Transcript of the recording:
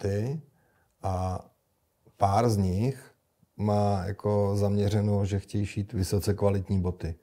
boty a pár z nich má jako zaměřeno, že chtějí šít vysoce kvalitní boty.